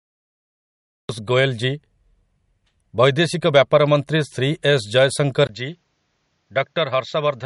ପୀୟୂଷ୍ ଗୋୟଲ୍ ଜୀ, ବୈଦେଶିକ ବ୍ୟାପାର ମନ୍ତ୍ରୀ ଶ୍ରୀ ଏସ୍ ଜୟଶଙ୍କର୍ ଜୀ, ଡକ୍ଟର୍ ହର୍ଷ ବର୍ଦ୍ଧନ୍